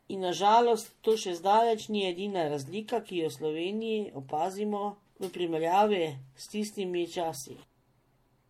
In na žalost to še zdaleč ni edina razlika, ki jo v Sloveniji opazimo v primerjavi s tistimi časi ...